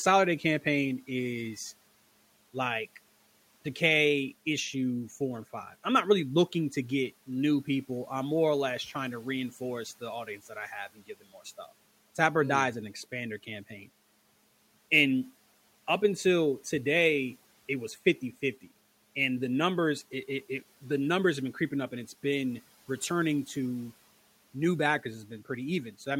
consolidated campaign is like decay issue four and five. I'm not really looking to get new people. I'm more or less trying to reinforce the audience that I have and give them more stuff. Tap or mm-hmm. dies an expander campaign. And up until today, it was 50 50 and the numbers it, it, it, the numbers have been creeping up and it's been returning to new backers has been pretty even so that